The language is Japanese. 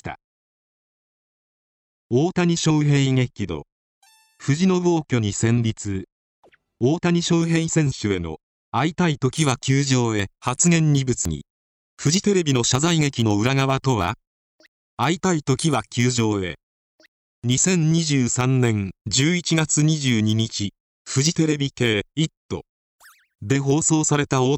た大谷翔平激怒藤の暴挙に戦慄大谷翔平選手への会いたい時は球場へ発言に物議フジテレビの謝罪劇の裏側とは会いたい時は球場へ2023年11月22日フジテレビ系「イット!」で放送された大